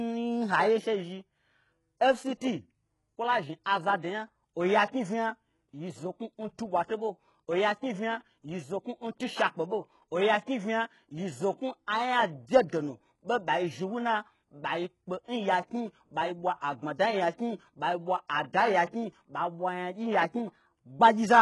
n haiye she yi zhi fct kwola zhni azado nya oyaknyi vnya yi zoknwu n tu n ɓwato ɓo. oyaknyi vnya yi zoknwu n tu n shakpe ɓo. oyaknyi vnya yi zoknwu anyabyedo nu ɓe ɓai zhni wuna ɓai kpe n yaknyi bai bwa agbmada n yaknyi ɓai bwa ada n yaknyi ɓai ɓwa nyagyi nya knyi gbagyiza